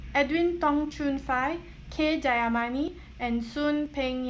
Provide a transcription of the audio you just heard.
Edwin Tong Chun Fai K Jayamani and Soon Peng